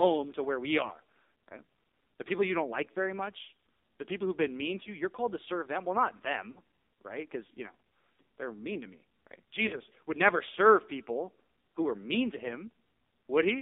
home to where we are. Right? The people you don't like very much, the people who've been mean to you, you're called to serve them. Well, not them, right? Because, you know, they're mean to me, right? Jesus would never serve people who were mean to him, would he?